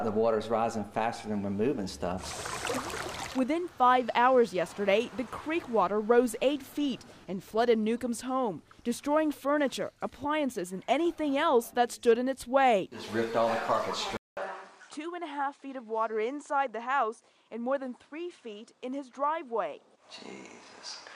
the water's rising faster than we're moving stuff. Within five hours yesterday, the creek water rose eight feet and flooded Newcomb's home, destroying furniture, appliances, and anything else that stood in its way. Just ripped all the carpet straight up. Two and a half feet of water inside the house and more than three feet in his driveway. Jesus